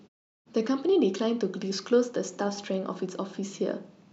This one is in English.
the company declined to disclose the staff strength of its office here